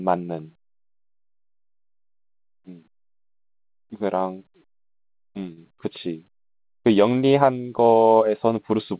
맞는 음. 그랑 음, 그치. 그 영리한 거에서는 브루스